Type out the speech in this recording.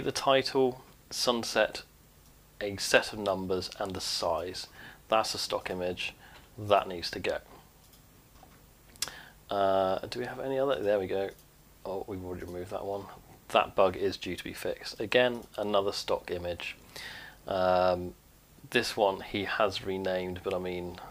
the title, sunset, a set of numbers and the size. That's a stock image. That needs to go. Uh, do we have any other? There we go. Oh, we've already removed that one. That bug is due to be fixed. Again, another stock image. Um, this one he has renamed, but I mean,